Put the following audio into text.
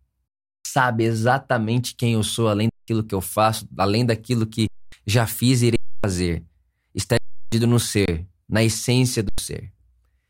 sabe exatamente quem eu sou, além daquilo que eu faço, além daquilo que já fiz e irei fazer. Está escondido no ser, na essência do ser.